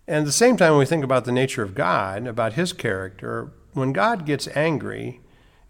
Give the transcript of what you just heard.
And at the same time, when we think about the nature of God, about his character, when God gets angry,